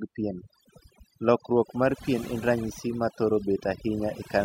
pien. Lokruok mar pien en ranyisi ma thoro bet ahinya e